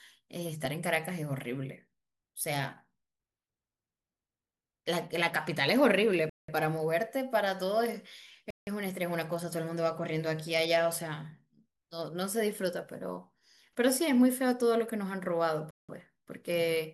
eh, estar en Caracas es horrible. O sea. La, la capital es horrible para moverte, para todo es, es un estrés, una cosa, todo el mundo va corriendo aquí y allá, o sea, no, no se disfruta, pero, pero sí, es muy feo todo lo que nos han robado, pues, porque